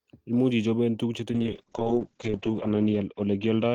imuuchi ichoben tuguuk chetinye kou ketuk anan ial en olekialdoe